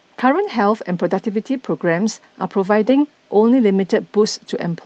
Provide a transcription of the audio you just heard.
current health and productivity programmes are providing only limited boosts to